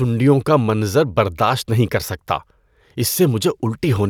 سُنڈیوں کا منظر برداشت نہیں کر سکتا، اس سے مجھے الٹی ہونے